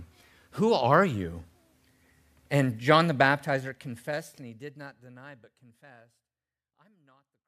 Who are you? And John the Baptizer confessed, and he did not deny, but confessed, I'm not the